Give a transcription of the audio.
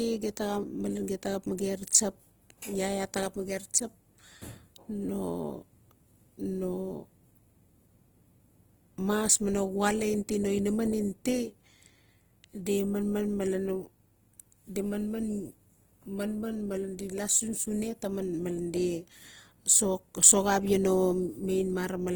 gita maxere tsap iaa ta maxere tsap no mas mi no wala in ti no minaman in ti di manman malen di laa sunsune taman di soxa a bia no main mara